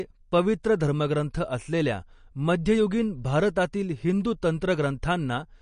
पवित्र धर्मग्रंथ असलेल्या मध्ययुगीन भारतातील हिंदू तंत्रग्रंथांना